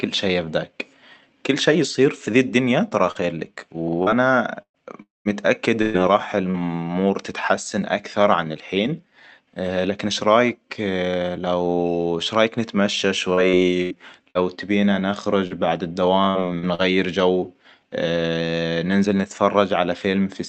كل شي يفداك. كل شي يصير في ذي الدنيا ترى خير لك. وانا متأكد إنه راح الأمور تتحسن اكثر عن الحين. اه لكن إيش رأيك لو ايش رايك نتمشى شوي؟ لو تبينا نخرج بعد الدوام نغير جو ننزل نتفرج على فيلم في